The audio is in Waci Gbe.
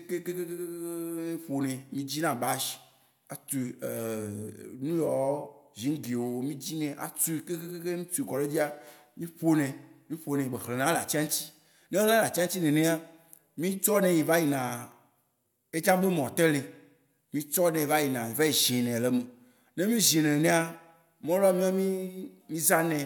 kekekekekem, ƒonae. Mí dzi na bash, atu nuyawo, zĩngi wó, mí dzi nae, atsoe kekekekekem. Ne mí tsoe kɔɖe edzia, mí ƒo nae. Mí ƒo nae be hle na le atsia ŋutsi. Ne hle le atsia ŋutsi nenea, mí tsɔ nae va yina yetsã be mɔte li. Mí tsɔ nae va yina vayi zĩ nae le eme. Ne mí zĩ nenea, mɔlua míawoa mí zã nɛ,